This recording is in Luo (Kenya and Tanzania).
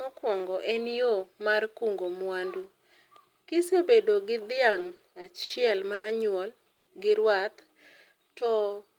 mokuongo en yo mar kungo mwandu. kisebedo gi dhiang achiel ma nyuol gi rwath, to